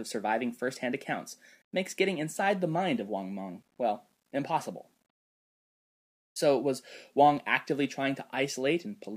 of surviving first hand accounts makes getting inside the mind of Wang Mang, well, impossible. So, was Wang actively trying to isolate and